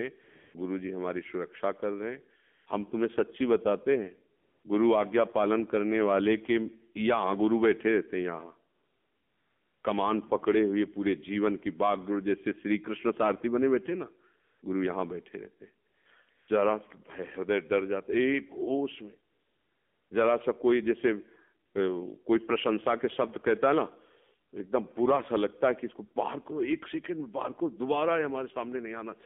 हैं गुरु जी हमारी सुरक्षा कर रहे हैं हम तुम्हें सच्ची बताते हैं गुरु आज्ञा पालन करने वाले के यहाँ गुरु बैठे रहते हैं यहाँ कमान पकड़े हुए पूरे जीवन की बागडोर जैसे श्री कृष्ण सारथी बने बैठे ना गुरु यहाँ बैठे रहते हैं जरा भय हृदय डर जाते ए होश में जरा सा कोई जैसे कोई प्रशंसा के शब्द कहता है ना एकदम बुरा सा लगता है कि इसको बाहर करो एक सेकंड में बाहर करो दोबारा है हमारे सामने नहीं आना